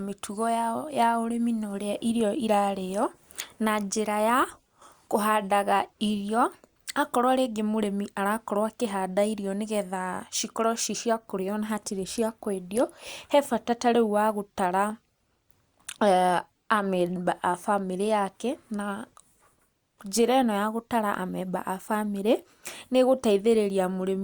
mĩtugo yao ya ũrĩmi na ũrĩa irio irarĩo na njĩra ya kũhandaga irio. Akorwo rĩngĩ mũrĩmi arakorwo akĩhanda irio nĩgetha cikorwo ci ciakũrĩo hatarĩ na cia kwendio, he bata ta rĩu wa gũtara a memba a bamĩrĩ yake. Na, njĩra ĩno ya gũtara a memba a bamĩrĩ nĩ ĩgũteithĩrĩria mũrĩmi